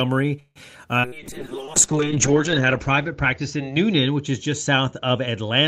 Montgomery. Uh, he attended law school in Georgia and had a private practice in Newnan, which is just south of Atlanta.